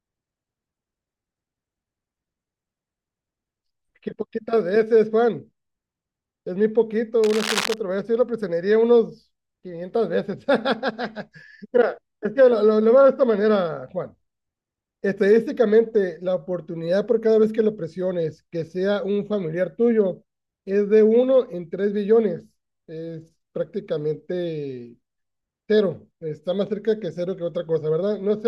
Qué poquitas veces, Juan. Es muy poquito, unas tres, cuatro veces. Yo lo presionaría unos 500 veces. Mira, es que lo, lo, lo veo de esta manera, Juan. Estadísticamente, la oportunidad por cada vez que lo presiones, que sea un familiar tuyo, es de uno en 3 billones. Es prácticamente cero. Está más cerca que cero que otra cosa, ¿verdad? No es